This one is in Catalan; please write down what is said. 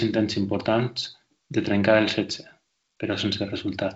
intents importants de trencar el setge però sense resultats.